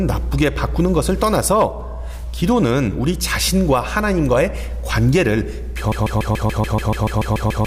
나쁘게 바꾸는 것을 떠나서 기도는 우리 자신과 하나님과의 관계를